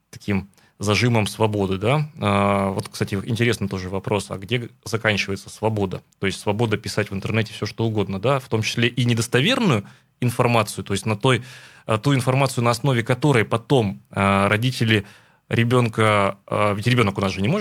таким зажимом свободы, да? А, вот, кстати, интересный тоже вопрос, а где заканчивается свобода? То есть свобода писать в интернете все, что угодно, да, в том числе и недостоверную информацию, то есть на той, а, ту информацию, на основе которой потом а, родители ребенка, ведь ребенок у нас же не может